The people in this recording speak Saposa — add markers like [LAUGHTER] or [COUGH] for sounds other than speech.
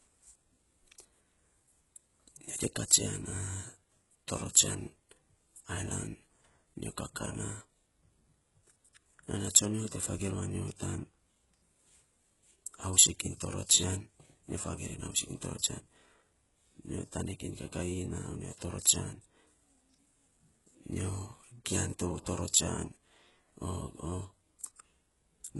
Nyo te katsian na torotsian ailan, nyo kakaa na. Nanaa tsonyo te fagiir manyo tan ausik in torotsian. Nyo fagiir in ausik in tootsian. Nyo tanik in kakaii naa una torotsian, nyo gian to torotsian [HESITATION]